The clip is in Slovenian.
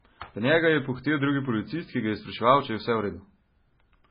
Do njega je pohitel drug policist, ki ga je spraševal, če je vse v redu.